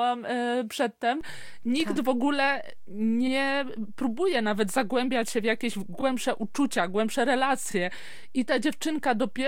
e, przedtem. Nikt tak. w ogóle nie próbuje nawet zagłębiać się w jakieś głębsze uczucia, głębsze relacje. I ta dziewczynka dopiero